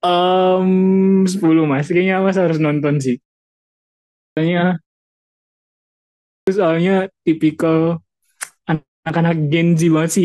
um sepuluh Mas, kayaknya Mas harus nonton sih. soalnya, soalnya tipikal anak-anak Gen Z banget sih